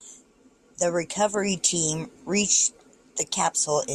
The recovery team reached the capsule in